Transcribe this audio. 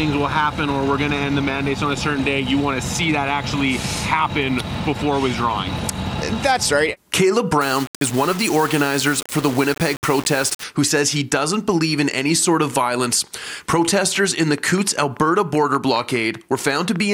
things will happen or we're going to end the mandates on a certain day, you want to see that actually happen before withdrawing. That's right. Caleb Brown is one of the organizers for the Winnipeg protest who says he doesn't believe in any sort of violence. Protesters in the Coutts Alberta border blockade were found to be